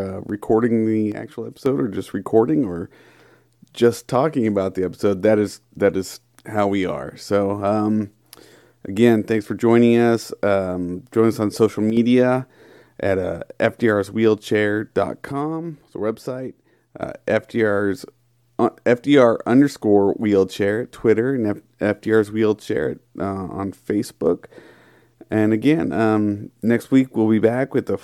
uh, recording the actual episode or just recording or just talking about the episode. That is that is how we are. So um, again, thanks for joining us. Um, join us on social media at uh, fdrswheelchair.com. It's a website. Uh, FDR's uh, FDR underscore wheelchair Twitter and FDR's wheelchair uh, on Facebook. And again, um, next week we'll be back with a